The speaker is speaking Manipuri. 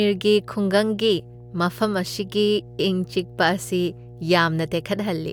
ꯈꯨꯡꯒꯪꯒꯤ ꯃꯐꯝ ꯑꯁꯤꯒꯤ ꯏꯪ ꯆꯤꯛꯄ ꯑꯁꯤ ꯌꯥꯝꯅ ꯇꯦꯛꯈꯠꯍꯜꯂꯤ꯫